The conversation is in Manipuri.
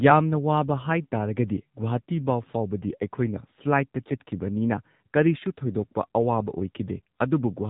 ꯌꯥꯝꯅ ꯋꯥꯕ ꯍꯥꯏ ꯇꯥꯔꯒꯗꯤ ꯒꯧꯍꯥꯇꯤꯕꯧ ꯐꯥꯎꯕꯗꯤ ꯑꯩꯈꯣꯏꯅ ꯐ꯭ꯂꯥꯏꯠꯇ ꯆꯠꯈꯤꯕꯅꯤꯅ ꯀꯔꯤꯁꯨ ꯊꯣꯏꯗꯣꯛꯄ ꯑꯋꯥꯕ ꯑꯣꯏꯈꯤꯗꯦ ꯑꯗꯨꯕꯨ